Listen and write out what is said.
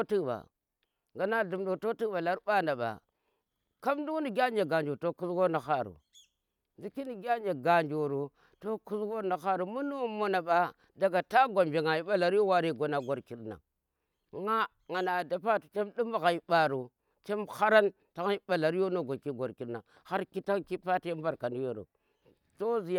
tik ɓalar bana ɓa kap nduk nige anje ganjero toh khis wor ni horo, ndukki nige anje ganjo to khus nu haro mbu no mona ɓa, daga ta gombe nga yi mbalar yero ware gwana gorkir nang nga, nga ni Adda Fatu chem ɗi chem di mbu ghai mbaro chem haran tan yi mbalar yo no gwaki gwarkir harki tan ki pate mbarkandi yero to zi